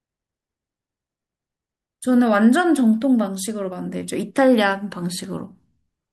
저는 완전 정통 방식으로 만들죠. 이탈리안 방식으로.